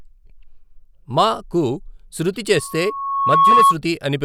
మ కు శృతి చేస్తే మధ్యమ శ్రుతి అని